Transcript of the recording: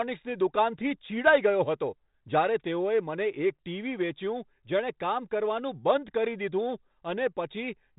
ઇલેક્ટ્રોનિક્સની દુકાનથી ચિડાઈ ગયો હતો જ્યારે તેઓએ મને એક ટીવી વેચ્યું જેણે કામ કરવાનું બંધ કરી દીધું અને પછી